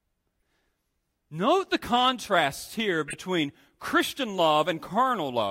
Note the contrasts here between Christian love and carnal love.